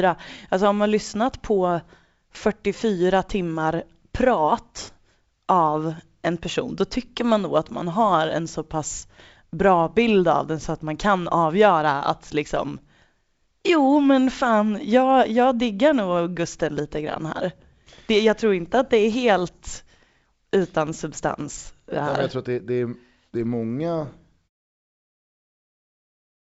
Alltså har man lyssnat på 44 timmar prat av en person, då tycker man nog att man har en så pass bra bild av den så att man kan avgöra att liksom Jo men fan, jag, jag diggar nog Gusten lite grann här. Det, jag tror inte att det är helt utan substans det här. Jag tror att det, det, är, det är många det är många i ens liksom,